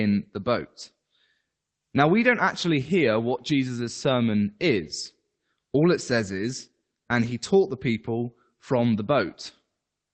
in the boat. Now, we don't actually hear what Jesus' sermon is. All it says is, and he taught the people from the boat.